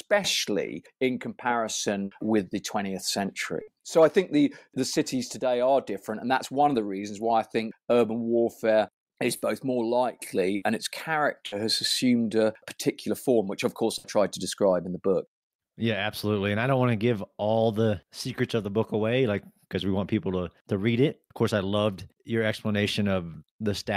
especially in comparison with the 20th century. So I think the, the cities today are different, and that's one of the reasons why I think urban warfare is both more likely and its character has assumed a particular form, which of course I tried to describe in the book. Yeah, absolutely. And I don't want to give all the secrets of the book away. Like because we want people to, to read it. Of course, I loved your explanation of the